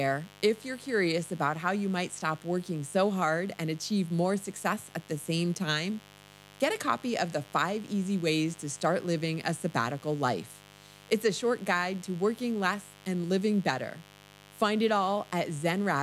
there, if you're curious about how you might stop working so hard and achieve more success at the same time, get a copy of The Five Easy Ways to Start Living a Sabbatical Life. It's a short guide to working less and living better. Find it all at